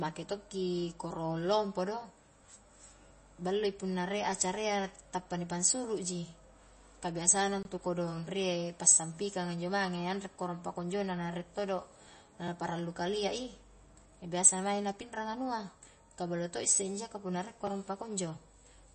make tokki korong lompo do, ballo punna rie acarayya tappa ni pansulu ji, ka biasana intu kodong rie passiampikang a injo mange anre korong pakunjona, na rie todo' na-na parallu kalia i, biasa mae na pinrang anua, ka ballo to isse injoa ka punna rie korong pakunjo.